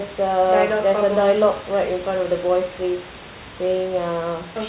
a there's a dialogue right in front of the boy face saying uh